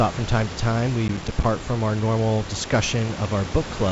thought from time to time we would depart from our normal discussion of our book club